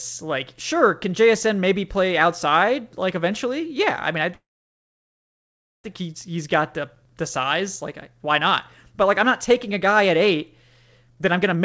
Like, sure, can JSN maybe play outside? Like eventually, yeah. I mean, I think he's he's got the the size. Like, why not? But like, I'm not taking a guy at eight that I'm gonna